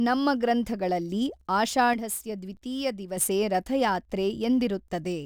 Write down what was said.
ನಮ್ಮ ಗ್ರಂಥಗಳಲ್ಲಿ ಆಷಾಢಸ್ಯ ದ್ವಿತೀಯ ದಿವಸೇ ರಥಯಾತ್ರೆ ಎಂದಿರುತ್ತದೆ.